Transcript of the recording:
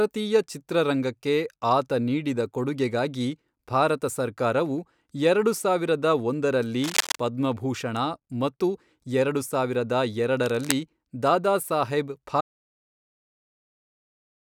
ಭಾರತೀಯ ಚಿತ್ರರಂಗಕ್ಕೆ ಆತ ನೀಡಿದ ಕೊಡುಗೆಗಾಗಿ ಭಾರತ ಸರ್ಕಾರವು ಎರಡು ಸಾವಿರದ ಒಂದರಲ್ಲಿ ಪದ್ಮಭೂಷಣ ಮತ್ತು ಎರಡು ಸಾವಿರದ ಎರಡರಲ್ಲಿ ದಾದಾಸಾಹೇಬ್ ಗೌರವಿಸಿದೆ.